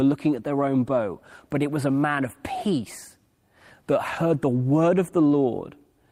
looking at their own boat, but it was a man of peace that heard the word of the Lord